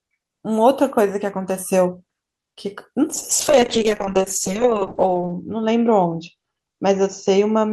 uma outra coisa que aconteceu. que não sei se foi aqui que aconteceu ou não lembro onde, mas eu sei uma